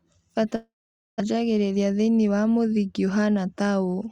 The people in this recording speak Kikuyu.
Bataraitha yanjagĩrĩria thĩinĩ wa mũthingi ũhana taũũ